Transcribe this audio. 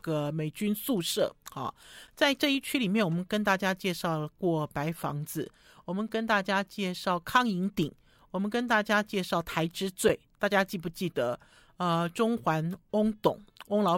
个美军宿舍。好，在这一区里面，我们跟大家介绍过白房子，我们跟大家介绍康银顶，我们跟大家介绍台之最，大家记不记得？呃，中环翁董翁老